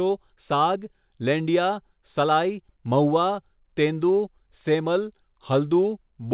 સાગ, લેંડિયા, સલાઇ, મહુવા, તેંદુ, સેમલ, હલ્દુ,